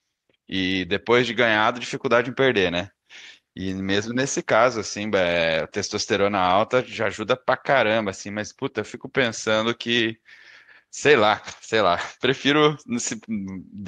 e depois de ganhado, dificuldade em perder, né? E mesmo nesse caso, assim, é, testosterona alta já ajuda pra caramba, assim, mas puta, eu fico pensando que, sei lá, cara, sei lá, prefiro, se- de-